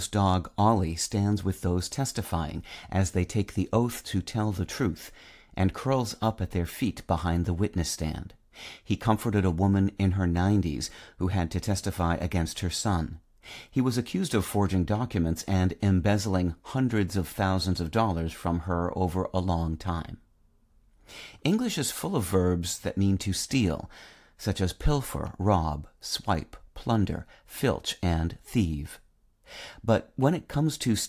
dog Ollie stands with those testifying as they take the oath to tell the truth and curls up at their feet behind the witness stand. He comforted a woman in her 90s who had to testify against her son. He was accused of forging documents and embezzling hundreds of thousands of dollars from her over a long time. English is full of verbs that mean to steal, such as pilfer, rob, swipe, plunder, filch, and thieve. But when it comes to